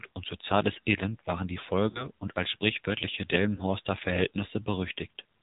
und soziales Elend waren die Folge und als sprichwörtliche „Delmenhorster Verhältnisse“ berüchtigt.